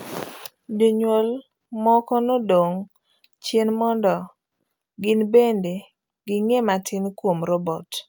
Jonyuol moko nodong' chien mondo gin bende ging'eye matin kuom robot.